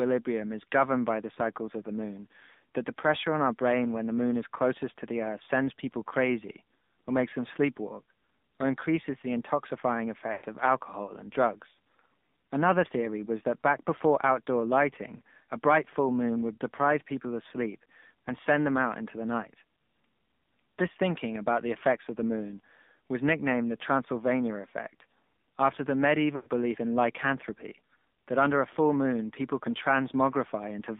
equilibrium is governed by the cycles of the moon, that the pressure on our brain when the moon is closest to the Earth sends people crazy, or makes them sleepwalk, or increases the intoxifying effects of alcohol and drugs. Another theory was that back before outdoor lighting, a bright full moon would deprive people of sleep and send them out into the night. This thinking about the effects of the moon was nicknamed the Transylvania effect, after the medieval belief in lycanthropy, that under a full moon people can transmogrify into